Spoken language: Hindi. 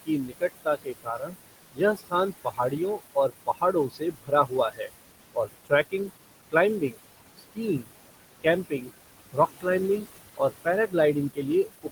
इसकी निकटता के कारण, यह स्थान पहाड़ियों और पहाड़ों से भरा हुआ है और trekking, climbing, skiing, camping, rock climbing और पैराग्लाइडिंग के लिए उपयुक्त